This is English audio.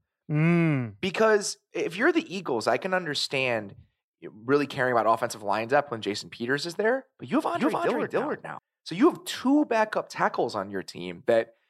Mm. Because if you're the Eagles, I can understand really caring about offensive lines up when Jason Peters is there, but you have Andre Dillard now. So you have two backup tackles on your team that